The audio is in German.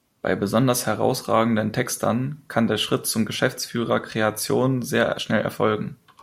Bei besonders herausragenden Textern kann der Schritt zum Geschäftsführer Kreation sehr schnell erfolgen.